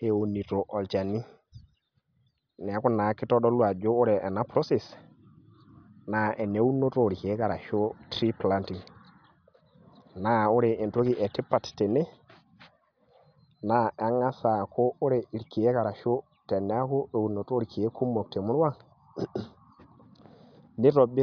eunito olchani. kadol ajo ore ena process nss eneunoto orkeek ashu tree planting. naa ore entoki etipat tene naa kengas aaku ore irkeek, arashu teneeku irkeek kumok temurua, neitobr